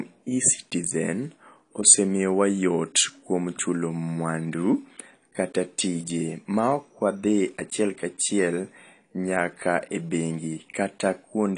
Ecitizen osemiyo wa yot kuom chulo mwandu kata tije, ma ok wadhi achiel ka achiel nyaka e bengi kata kuonde